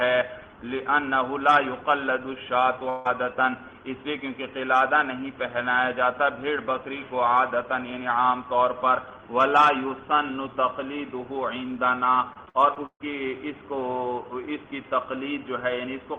ہے لِأَنَّهُ لَا يُقَلَّدُ الشَّاتُ عَادَتًا اس لیے کیونکہ قلادہ نہیں پہنایا جاتا بھیڑ بکری کو عادتاً یعنی عام طور پر ولا يُسَنُّ تَقْلِيدُهُ عِنْدَنَا اور اس کی اس کو اس کی تقلید جو ہے یعنی اس کو